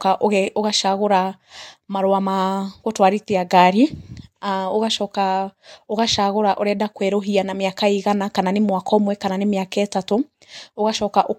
ũgacagũra marũa ma gũtwarithia ngari, ũgacoka ũgacagũra ũrenda kwerũhia na mĩaka igana kana nĩ mwaka ũmwe kana nĩ mĩaka ĩtatũ, ũagacoka